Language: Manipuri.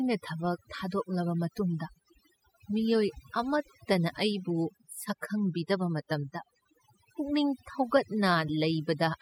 ꯊꯕꯛ ꯊꯥꯗꯣꯛꯂꯕ ꯃꯇꯨꯡꯗ ꯃꯤꯑꯣꯏ ꯑꯃꯠꯇꯅ ꯑꯩꯕꯨ ꯁꯛꯈꯪꯕꯤꯗꯕ ꯃꯇꯝꯗ ꯄꯨꯛꯅꯤꯡ ꯊꯧꯒꯠꯅ ꯂꯩꯕꯗ